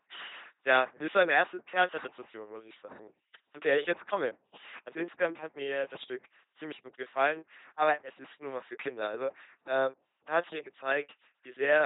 Ja, ist so eine erste Theaterrezession, muss ich sagen, zu der ich jetzt komme. Also insgesamt hat mir das Stück ziemlich gut gefallen, aber es ist nur mal für Kinder. Also äh, da hat es mir gezeigt, wie sehr